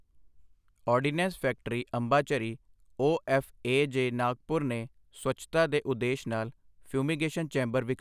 ordinance factory Ambajhari OFAJ Nagpur ਨੇ ਸਵੱਛਤਾ ਦੇ ਉਦੇਸ਼ ਨਾਲ ਫਿਊਮੀਗੇਸ਼ਨ ਚੈਂਬਰ